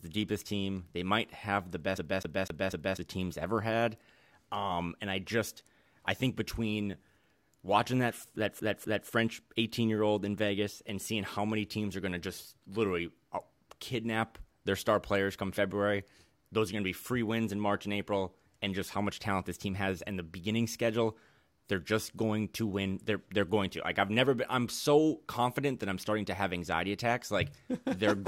the deepest team. They might have the best the team's ever had. Um, and I just, I think between watching that that French 18 year old in Vegas and seeing how many teams are going to just literally uh, kidnap their star players come February, those are going to be free wins in March and April, and just how much talent this team has and the beginning schedule they're just going to win. They're they're going to. Like I've never been I'm so confident that I'm starting to have anxiety attacks. Like they're